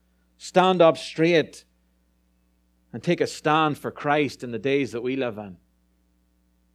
stand up straight, and take a stand for Christ in the days that we live in.